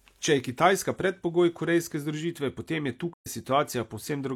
Če je Kitajska predpogoj korejske združitve, potem je tukaj situacija povsem